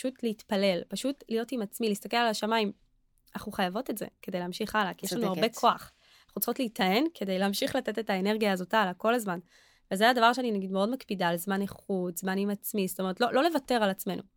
פשוט להתפלל, פשוט להיות עם עצמי, להסתכל על השמיים. אנחנו חייבות את זה כדי להמשיך הלאה, כי יש לנו הרבה כוח. אנחנו צריכות להיטען כדי להמשיך לתת את האנרגיה הזאת הלאה כל הזמן. וזה הדבר שאני נגיד מאוד מקפידה על זמן איכות, זמן עם עצמי, זאת אומרת, לא, לא לוותר על עצמנו.